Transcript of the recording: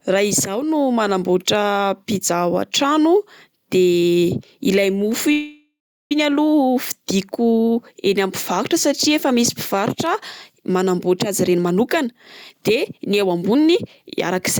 Raha izaho no manamboatra pizza ao antrano de ilay mofo iny aloha vidiko eny amin'ny mpivarotra satria efa misy mpivarotra manamboatra azy ireny manokana. De ny eo amboniny arak'izay